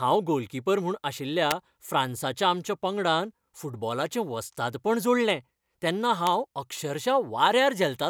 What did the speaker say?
हांव गोलकीपर म्हूण आशिल्ल्या फ्रांसाच्या आमच्या पंगडान फुटबॉलाचें वस्तादपण जोडलें तेन्ना हांव अक्षरशा वाऱ्यार झेलतालों.